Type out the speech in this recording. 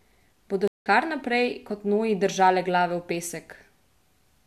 Bodo kar naprej kot noji držale glave v pesek?